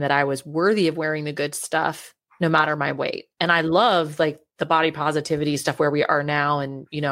that I was worthy of wearing the good stuff no matter my weight. And I love like the body positivity stuff where we are now and you